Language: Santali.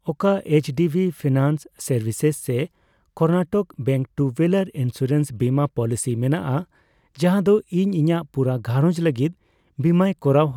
ᱚᱠᱟ ᱮᱭᱤᱪᱰᱤᱵᱤ ᱯᱷᱤᱱᱟᱱᱥ ᱥᱮᱨᱵᱷᱤᱥᱮᱥ ᱥᱮ ᱠᱚᱨᱱᱟᱴᱚᱠ ᱵᱮᱝᱠ ᱴᱩᱼᱣᱮᱞᱟᱨ ᱤᱱᱥᱩᱨᱮᱱᱥ ᱵᱤᱢᱟᱹ ᱯᱚᱞᱤᱥᱤ ᱢᱮᱱᱟᱜᱼᱟ ᱡᱟᱦᱟᱸ ᱫᱚ ᱤᱧ ᱤᱧᱟᱜ ᱯᱩᱨᱟᱹ ᱜᱷᱟᱨᱚᱡᱽ ᱞᱟᱹᱜᱤᱫ ᱵᱤᱢᱟᱹᱭ ᱠᱚᱨᱟᱣ